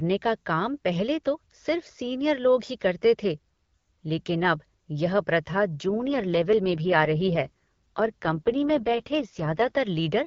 करने का काम पहले तो सिर्फ सीनियर लोग ही करते थे, लेकिन अब यह प्रथा जूनियर लेवल में भी आ रही है और कंपनी में बैठे ज़्यादातर लीडर